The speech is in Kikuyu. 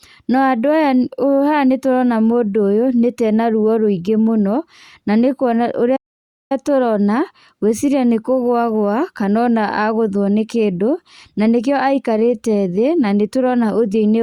no andũ aya ũ haha nĩtũrona mũndũ ũyũ nĩ ta ena ruo rũingĩ mũno na nĩkuona ũrĩa tũrona ngwĩciria nĩ kũgũa agũa kana ona agũthwo nĩ kĩndũ na nĩkĩo aikarĩte thĩ na nĩtũrona ũthiũ-inĩ